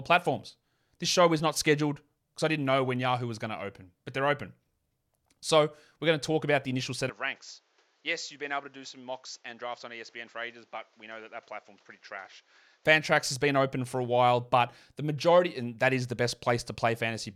platforms. This show is not scheduled because I didn't know when Yahoo was going to open, but they're open. So we're going to talk about the initial set of ranks. Yes, you've been able to do some mocks and drafts on ESPN for ages, but we know that that platform's pretty trash. Fantrax has been open for a while, but the majority, and that is the best place to play fantasy